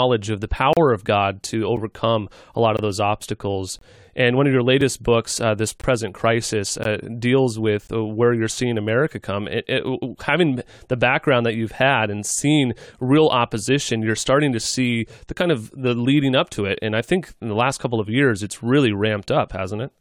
knowledge of the power of God to overcome a lot of those obstacles. And one of your latest books, uh, This Present Crisis, uh, deals with uh, where you're seeing America come. It, it, having the background that you've had and seeing real opposition, you're starting to see the kind of the leading up to it. And I think in the last couple of years, it's really ramped up, hasn't it?